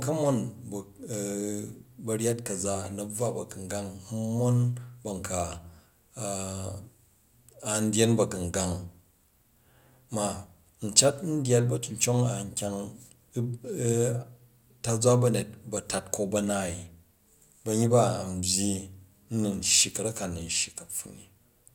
nkam mon ba̱ ba̱rgyat ka̱za u na̱buwa ba̱gungang n mon ban ka an dyen ba̱ngungang, ma ncat ndyaat ba̱cuncong an kyang ntazwa ba̱nyet ba̱tat ko ba̱naai, banyyi ba a̱ byyi u̱ nan shyi ka̱rak, ka u̱ nun shyi ka̱pffan ni